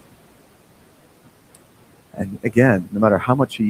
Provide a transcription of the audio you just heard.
And again, no matter how much he